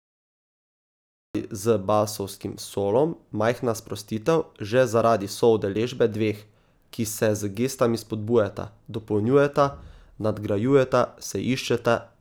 z basovskim solom majhna sprostitev, že zaradi soudeležbe dveh, ki se z gestami spodbujata, dopolnjujeta, nadgrajujeta, se iščeta,